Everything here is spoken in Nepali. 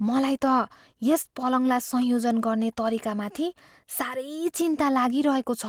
मलाई त यस पलङलाई संयोजन गर्ने तरिकामाथि साह्रै चिन्ता लागिरहेको छ